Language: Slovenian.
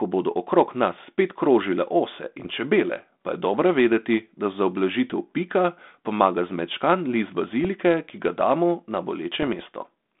bodo okrog nas spet krožile ose in čebele, pa je dobro vedeti, da za ublažitev pika pomaga zmečkan list bazilike, ki ga damo na boleče mesto.